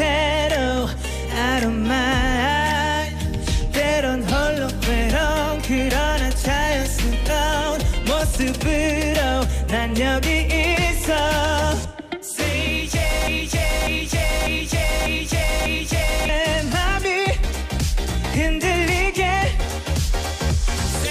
대로 out 때론 홀로 외로운 그러나 자연스러운 모습으로 난 여기 있어 s a 내 맘이 흔들